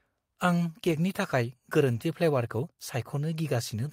आं केकनि थाखाय गोरोन्थि फ्लेवारखौ सायख'नो गिगासिनो